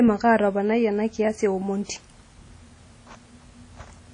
ake atoponai ena kias e Omondi